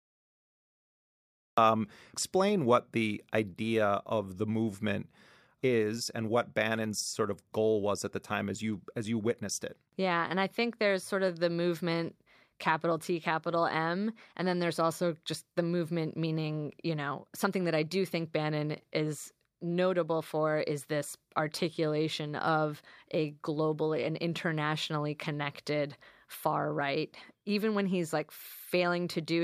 um, explain what the idea of the movement is and what Bannon's sort of goal was at the time as you as you witnessed it. Yeah, and I think there's sort of the movement capital T capital M and then there's also just the movement meaning, you know, something that I do think Bannon is notable for is this articulation of a globally and internationally connected far right, even when he's like failing to do